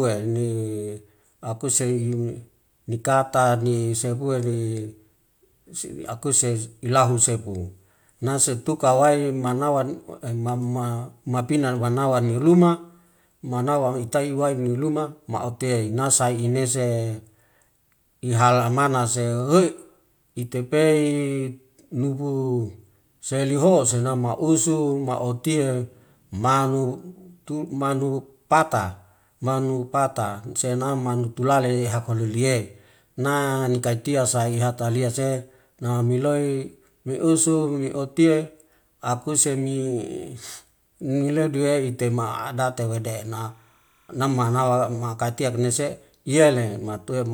ni akuse nikata ni sepue ni akuse ilehu sepu nase tuka wae manawa mapina wana niluma maute nasa'i inese nihal mana se oii itepei nugu seliho senama usu maotia malu pata, manu pata senaman tulale hakolelue. Na niki tia sai lihatalia se namiloi meusu miotie akuse mi milediyei tema adete wede na, na manawa ma kai tia unese iyele matue